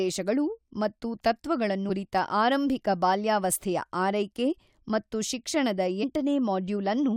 ಉದ್ದೇಶಗಳು ಮತ್ತು ತತ್ವಗಳನ್ನು ಕುರಿತ ಆರಂಭಿಕ ಬಾಲ್ಯಾವಸ್ಥೆಯ ಆರೈಕೆ ಮತ್ತು ಶಿಕ್ಷಣದ ಎಂಟು ನೇ ಮಾಡ್ಯೂಲ್ ಅನ್ನು